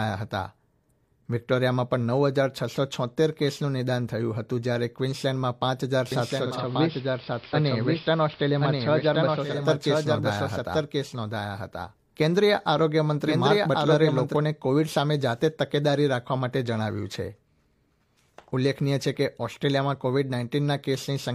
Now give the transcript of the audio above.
હતા વિક્ટોરિયામાં પણ નવ હજાર છસો છોતેર કેસનું નિદાન થયું હતું જ્યારે ક્વિન્સલેન્ડમાં પાંચ હજાર સાતસો છવ્વીસ અને વેસ્ટર્ન ઓસ્ટ્રેલિયામાં છ હજાર બસો સત્તર કેસ નોંધાયા હતા કેન્દ્રીય આરોગ્ય મંત્રી માર્ક બટલરે લોકોને કોવિડ સામે જાતે તકેદારી રાખવા માટે જણાવ્યું છે ઉલ્લેખનીય છે કે ઓસ્ટ્રેલિયામાં કોવિડ નાઇન્ટીનના કેસની